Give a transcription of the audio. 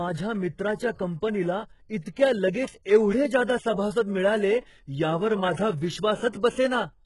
माझ्या मित्राच्या कंपनीला इतक्या लगेच एवढे जादा सभासद मिळाले, यावर माझा विश्वासच बसेना.